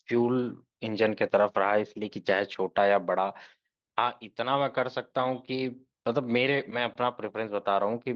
fuel engine के तरफ रहा है इसलिए कि चाहे छोटा या बड़ा हाँ इतना मैं कर सकता हूँ कि मतलब मेरे मैं अपना प्रेफरेंस बता रहा हूँ कि